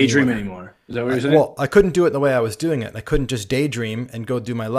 daydream me anymore. Is that what you're saying? I, well, I couldn't do it the way I was doing it. I couldn't just daydream and go do my